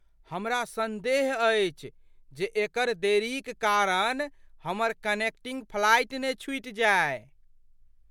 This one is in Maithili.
हमरा संदेह अछि जे एकर देरीक कारण हमर कनेक्टिंग फ्लाइट ने छूटि जाय।